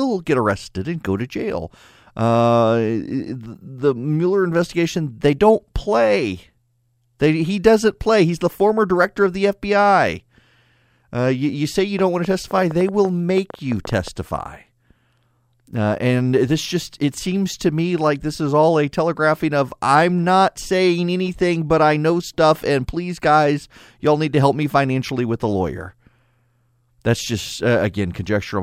get arrested and go to jail. Uh, the Mueller investigation they don't play. They, he doesn't play. He's the former director of the FBI. Uh, you, you, say you don't want to testify, they will make you testify. Uh, and this just, it seems to me like this is all a telegraphing of I'm not saying anything, but I know stuff, and please, guys, y'all need to help me financially with a lawyer. That's just, uh, again, conjecture on